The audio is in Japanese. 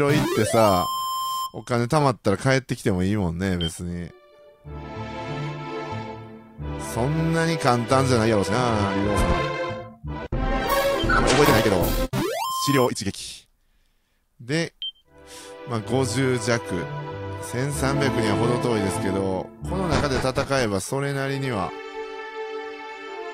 行ってさお金貯まったら帰ってきてもいいもんね別にそんなに簡単じゃないやろうしな竜王さんあんまり覚えてないけど資料一撃で、まあ、50弱1300には程遠いですけどこの中で戦えばそれなりには